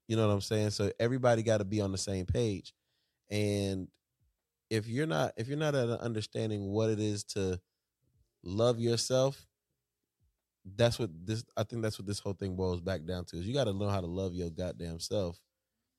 You know what I'm saying? So everybody got to be on the same page. And if you're not if you're not at an understanding what it is to love yourself, that's what this I think that's what this whole thing boils back down to is you got to learn how to love your goddamn self